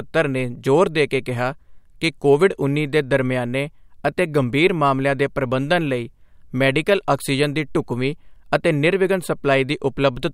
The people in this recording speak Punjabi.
ਸਕੱਤਰ ਨੇ ਜ਼ੋਰ ਦੇ ਕੇ ਕਿਹਾ ਹੈ ਕਿ ਕੋਵਿਡ ਉੱਨੀ ਦੇ ਦਰਮਿਆਨੇ ਅਤੇ ਗੰਭੀਰ ਮਾਮਲਿਆਂ ਦੇ ਪ੍ਰਬੰਧਨ ਲਈ ਮੈਡੀਕਲ ਆਕਸੀਜਨ ਦੀ ਢੁਕਵੀਂ ਅਤੇ ਨਿਰਵਿਘਨ ਸਪਲਾਈ ਦੀ ਉਪਲਬਧਤਾ